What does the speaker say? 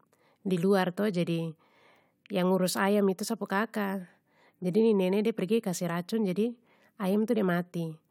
di luar to jadi yang urus ayam itu sa pu kaka jadi ni nene de pergi kasih racun jadi ayam tu de mati,